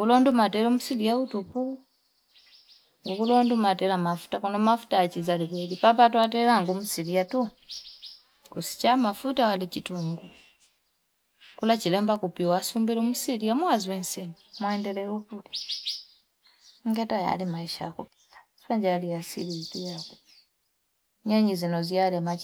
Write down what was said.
ugulundu matee sio utupuu ukuwandu watela mafuta kwani mafuta chizali kweli, papa te angu msilie tu. Usichamafuta wali kitunguu kunachilemba kupewa sumbile msilie mwanzu we nsiwe mwaendeleu ngatayari maisha kupita si wanjasiliake naninyi zinazulia